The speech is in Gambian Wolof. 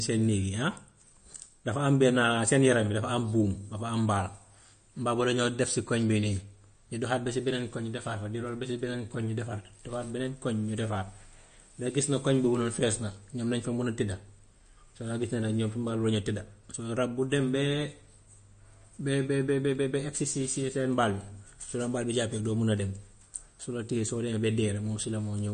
seen néeg yi ah, dafa am benn seen yaram bi dafa am buum dafa am mbaal, mbaal boobu lañoo def si koñ bi nii ñu doxaat ba si beneen koñ defaat fa, delluwaat ba si beneen koñ ñu defaat ko, demaat beneen koñ ñu defaat ngay gis ne koñ boobu noonu fees na ñoom nañu fa mun a tëdda, si ngay gis ne nag ñoom mën nañoo tëdda. So rab bu dem be be be be be egg si si seen mbaal bi, su la mbaal bi jàppee doo mun a dem, su la téyee soo demee ba dee rek moom si la moo ñëw